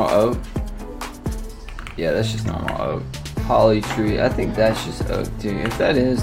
oak? Yeah, that's just normal oak. Holly tree. I think that's just oak too. If that is,